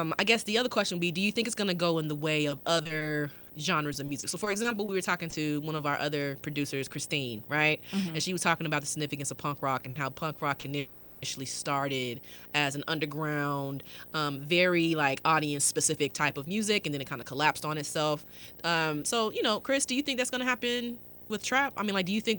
I guess the other question would be do you think it's going to go in the way of other genres of music? So, for example, we were talking to one of our other producers, Christine, right? Mm-hmm. And she was talking about the significance of punk rock and how punk rock initially started as an underground, um, very like audience specific type of music and then it kind of collapsed on itself. Um, so, you know, Chris, do you think that's going to happen? With trap, I mean, like, do you think